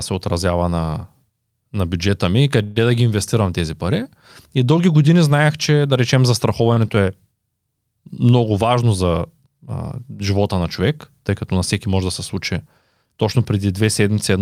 се отразява на, на бюджета ми и къде да ги инвестирам тези пари. И дълги години знаех, че да речем застраховането е много важно за а, живота на човек, тъй като на всеки може да се случи. Точно преди две седмици едно